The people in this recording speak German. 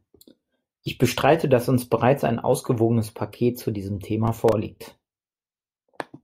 Ich bestreite, dass uns bereits ein ausgewogenes Paket zu diesem Thema vorliegt.